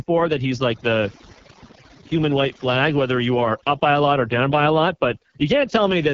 before that he's like the human white flag, whether you are up by a lot or down by a lot. But you can't tell me that